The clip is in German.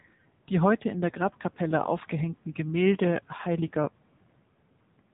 Die heute in der Grabkapelle aufgehängten Gemälde „Hl.